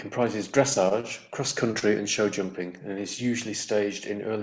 comprises dressage, cross-country and show-jumping and is usually staged in early